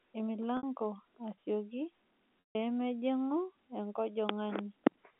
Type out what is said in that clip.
emilango asioki pee mejing'u enkojong'ani.